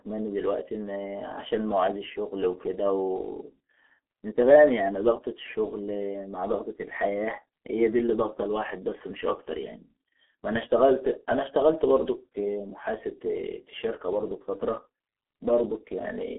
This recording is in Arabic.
حكماني دلوقتي ان عشان مواعيد الشغل وكده و... انت فاهم يعني ضغطة الشغل مع ضغطة الحياة هي دي اللي ضغطة الواحد بس مش اكتر يعني ما انا اشتغلت انا اشتغلت برضه كمحاسب في في شركة برضه فترة برضه يعني